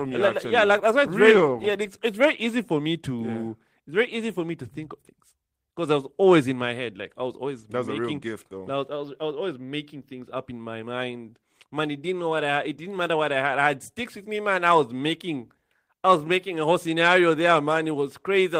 from you. Like, actually. Yeah, like that's why it's Real. very yeah. It's, it's very easy for me to. Yeah. It's very easy for me to think of things because I was always in my head. Like I was always that was making, a real gift though. I was, I was, I was always making things up in my mind. Man, it didn't know what I had. It didn't matter what I had. I had sticks with me, man. I was making, I was making a whole scenario there, man. It was crazy. I